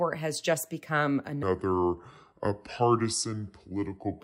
court has just become another partisan political